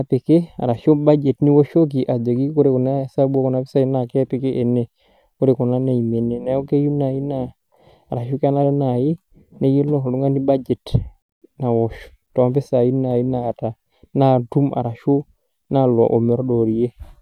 neepiki arashu budget nioshoki arashu wore esabu ekuna pisai naa kepiki ene, wore kuna neimie ene. Neeku keyieu naai naa, arashu kenare naai niyiolou oltungani budget naosh toompisai nai naata , naatum arashu naalo ometodoorie,